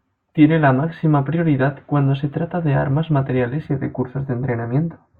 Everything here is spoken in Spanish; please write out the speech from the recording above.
Tiene la máxima prioridad cuando se trata de armas, materiales y recursos de entrenamiento.